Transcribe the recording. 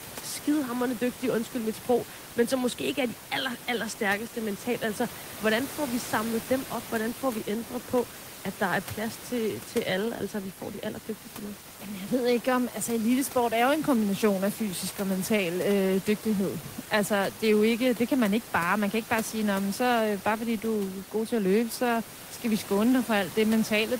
skidehammerende dygtige, undskyld mit sprog, men som måske ikke er de aller, aller stærkeste mentalt. Altså, hvordan får vi samlet dem op? Hvordan får vi ændret på, at der er plads til, til alle? Altså, vi får de allerdygtigste med? Jamen, jeg ved ikke om... Altså, elitesport er jo en kombination af fysisk og mental øh, dygtighed. Altså, det er jo ikke... Det kan man ikke bare... Man kan ikke bare sige, om så øh, bare fordi du er god til at løbe, så skal vi skåne dig for alt det mentale,